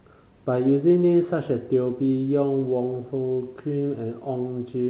by using name such as Teo Bee Yen Wong Hung Khim and Ong Tjoe